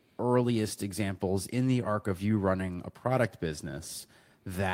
earliest examples in the arc of you running a product business